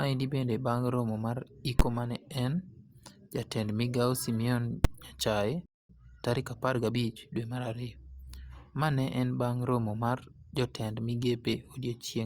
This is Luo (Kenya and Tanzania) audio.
Maendi bende bang romo mar iko mane en jatend migao Simeon Nyachae tarik apar gabich dwe mar ario. Ma ne en bang' romo mar jotend migepe odiochienge